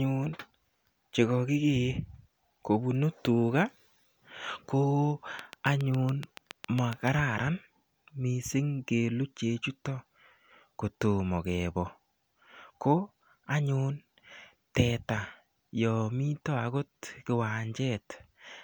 anyun chekaki kee kobunu tuga ko anyun makararan mising kelu chechuto kotomo kebo ko anyun teta yo mito akot kiwanjet